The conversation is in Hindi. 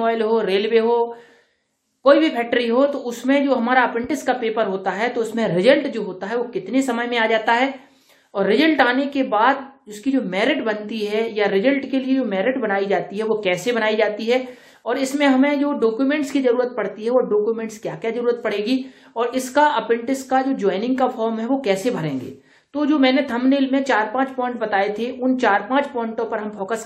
ऑयल हो रेलवे हो कोई भी फैक्ट्री हो तो उसमें जो हमारा अप्रेंटिस का पेपर होता है तो उसमें रिजल्ट जो होता है वो कितने समय में आ जाता है और रिजल्ट आने के बाद उसकी जो मेरिट बनती है या रिजल्ट के लिए जो मेरिट बनाई जाती है वो कैसे बनाई जाती है और इसमें हमें जो डॉक्यूमेंट्स की ज़रूरत पड़ती है वो डॉक्यूमेंट्स क्या क्या ज़रूरत पड़ेगी और इसका अप्रेंटिस का जो ज्वाइनिंग का फॉर्म है वो कैसे भरेंगे तो जो मैंने थंबनेल में चार पांच पॉइंट बताए थे उन चार पांच पॉइंटों पर हम फोकस